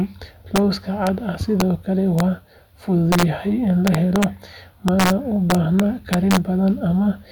Lawska cadka ah sidoo kale waa fududahay in la helo, mana u baahna karin badan ama